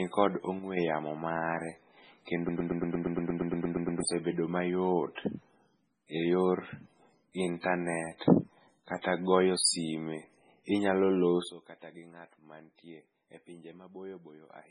okd ogwe yamo mare kendo ose bedo ma yot e yor internet, kata goyo sime inyalo loso kata gi ngato ma nitie e pinje ma boyo boyo